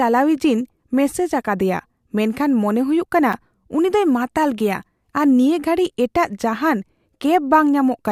ᱪᱟᱹᱞᱣᱟᱭᱤᱡᱤᱧ message ᱟᱠᱟᱫᱤᱭᱟ ᱢᱮᱱᱠᱷᱟᱱ ᱢᱚᱱᱮ ᱦᱩᱭᱩᱜ ᱠᱟᱱᱟ ᱩᱱᱤ ᱫᱚᱭ ᱢᱟᱛᱟᱞ ᱜᱮᱭᱟ ᱟᱨ ᱱᱤᱭᱟᱹ ᱜᱷᱟᱹᱲᱤᱡ ᱮᱴᱟᱜ ᱡᱟᱦᱟᱱ ᱠᱮᱵ ᱵᱟᱝ ᱧᱟᱢᱚᱜ